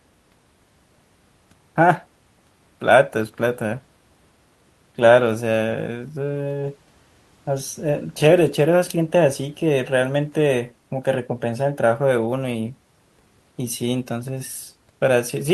Ah, plata, es plata. Claro, o sea, es, eh, as- eh, chévere, chévere los clientes así que realmente como que recompensan el trabajo de uno y, y sí, entonces, para sí, sí,